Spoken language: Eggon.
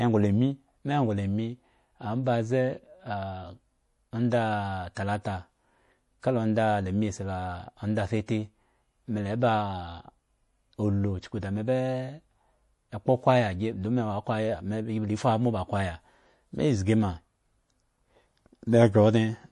nglo ami, me ngloami obaze ah onda ah ta lata kala onda alamise la onda asati me la eba ulu chuku da me ba ekpo kwayah gi dome wo kyay me bala fu abmo ba kwayah me zgi ma, me ghre odŋe,